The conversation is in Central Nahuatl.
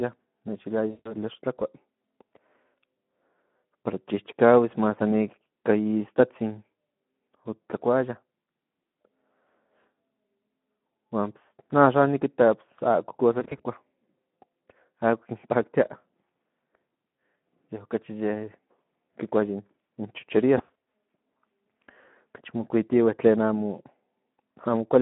o nech iliaya órale xi tlakua para ti chichikahuis más san ika iistatzin ot tlakuaya huan axan nik kita pues ako cosa kikua ako kin paktia ye okachi kikua yin chucherias okachi mo kuitihue tlen amo kuali